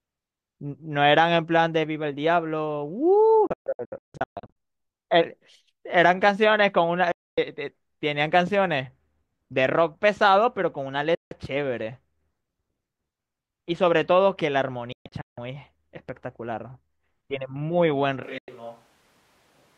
N- No eran en plan de Viva el Diablo, ¡uh! no, no, o sea, er- eran canciones con una, te- te- tenían canciones de rock pesado, pero con una letra chévere. Y sobre todo que la armonía, chamo, es espectacular. Tiene muy buen ritmo.